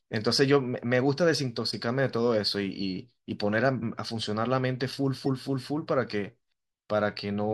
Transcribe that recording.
Entonces yo me me gusta desintoxicarme de todo eso y, y- y poner a, a funcionar la mente full, full, full, full para que, para que no,